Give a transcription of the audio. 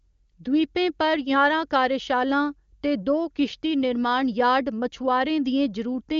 द्वीपें पर ञारां कार्यशालां ते दो किश्ती निर्माण यार्ड मछुआरें दियें जरूरतें